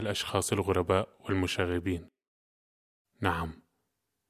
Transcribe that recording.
كالأشخاص الغرباء والمشاغبين. نعم،